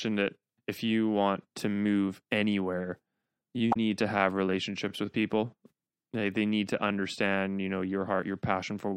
it. If you want to move anywhere, you need to have relationships with people. They they need to understand, you know, your heart, your passion for